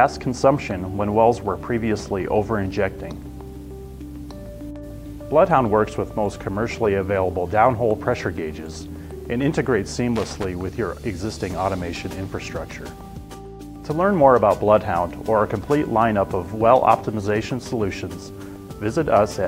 gas consumption when wells were previously overinjecting. Bloodhound works with most commercially available downhole pressure gauges and integrates seamlessly with your existing automation infrastructure. To learn more about Bloodhound or a complete lineup of well optimization solutions, visit us at